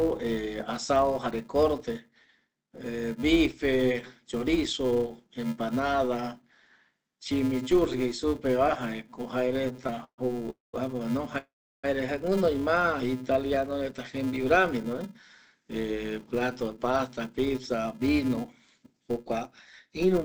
jae asado jare corte ˂Hesitation˃ biffe, chorizo, empanada jaeko jaereat gunoi ma italiano jembiu reta rami ˂Hesitation˃ pasa, vino iru